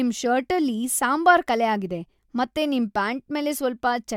ನಿಮ್ ಷರ್ಟಲ್ಲಿ ಸಾಂಬಾರ್ ಕಲೆ ಆಗಿದೆ, ಮತ್ತೆ ನಿಮ್‌ ಪ್ಯಾಂಟ್ ಮೇಲೆ ಸ್ವಲ್ಪ